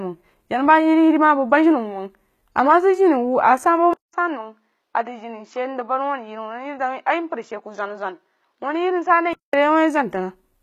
məng jana ba yiri yiri ma bəng bad jini wu məng amg zəng jini wu a sah bu ma sad məng a zəng jini she mzəng bad wuu a rig yiri wuu a rig yiri rig dəng ah mpər she ku zonazon wuu a rig yirri sah ni myi ri wuh a zantəng